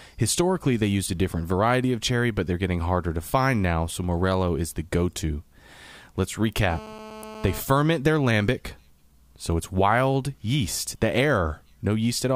Historically, they used a different variety of cherry, but they're getting harder to find now, so Morello is the go-to. Let's recap. They ferment their lambic, so it's wild yeast, the air, no yeast at